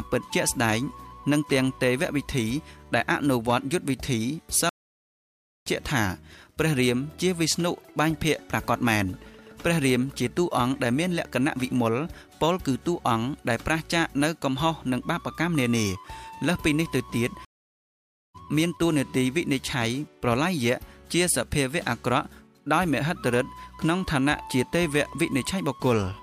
ពិតជាក់ស្ដែងនិងទាំងទេវវិធី ដែលអនុវត្តយុទ្ធវិធីសិជាក់ថាព្រះរាមជាវិស្ណុបាញ់ភៈប្រកបមែនព្រះរាមជាទូអង្គដែលមានលក្ខណៈវិមលពលគឺទូអង្គដែលប្រះចាកនៅកំហុសនិងបាបកម្មនានាលើសពីនេះទៅទៀតមានតួនាទីវិនិច្ឆ័យប្រឡាយៈជាសភាវៈអាក្រក់ដោយមហិទ្ធិឫទ្ធិក្នុងឋានៈជាទេវៈវិនិច្ឆ័យបុគ្គល។